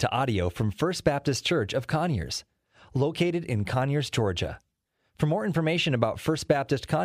to audio from First Baptist Church of Conyers, located in Conyers, Georgia. For more information about First Baptist